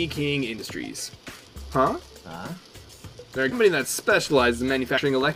King Industries. Huh? Huh? They're a company that specializes in manufacturing electric